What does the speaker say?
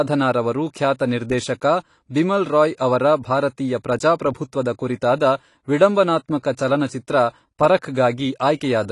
ಸಾಧನಾರವರು ಖ್ಯಾತ ನಿರ್ದೇಶಕ ಬಿಮಲ್ ರಾಯ್ ಅವರ ಭಾರತೀಯ ಪ್ರಜಾಪ್ರಭುತ್ವದ ಕುರಿತಾದ ವಿಡಂಬನಾತ್ಮಕ ಚಲನಚಿತ್ರ ಪರಖ್ಗಾಗಿ ಆಯ್ಕೆಯಾದರು.